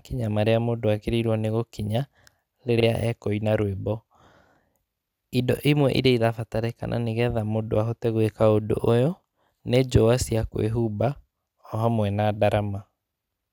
makinya marĩa mũndũ agĩrĩirwo nĩ gũkinya, rĩrĩa ekũina rwĩmbo. Indo imwe iria irabatarĩkana nĩguo mũndũ ahote gwĩka ũndũ ũyũ, nĩ njũwa cia kwĩhumba, o hamwe na ndarama.